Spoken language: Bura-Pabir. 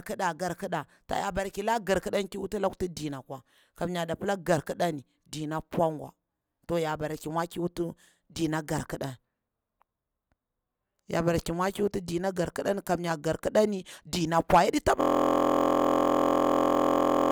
garkida garkida to ya bara ƙila garkida ki wuti haku ti ndini akwa kamnya da pila garkida ni ndina pwa ngwa, to ya bara ki mwa ki wuti dina garkida ni, ya bara ki mwa ki wuti na garkidan kam nya garkidani dina pwa yaɗi taba